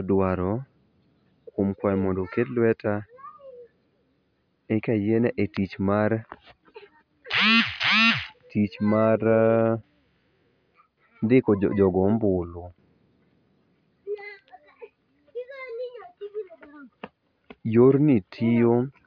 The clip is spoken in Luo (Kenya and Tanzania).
dwaro kuom kwayo mondo oket lweta eka yiena e tich mar, tich mar ndiko jogo ombulu. Yorni tiyo